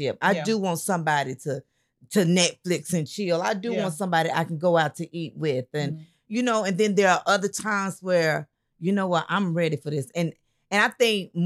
I yeah. do want somebody to to Netflix and chill. I do yeah. want somebody I can go out to eat with. And mm-hmm. you know, and then there are other times where, you know what, I'm ready for this. And and I think